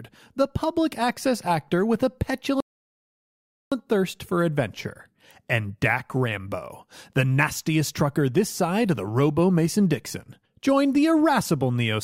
the public access actor with a petulant thirst for adventure and Dak Rambo, the nastiest trucker this side of the Robo Mason Dixon. Join the irascible neo